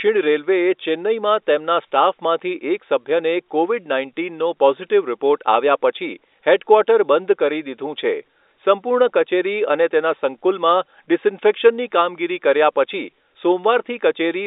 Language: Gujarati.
રેલ્વેએ ચેન્નઇમાં તેમના સ્ટાફમાંથી એક સભ્યને કોવિડ નાઇન્ટીનનો પોઝિટીવ રીપોર્ટ આવ્યા પછી હેડક્વાર્ટર બંધ કરી દીધું છે. સંપૂર્ણ કચેરી અને તેના સંકુલમાં ડિસઇન્ફેક્શનની કામગીરી કર્યા પછી સોમવારથી કચેરી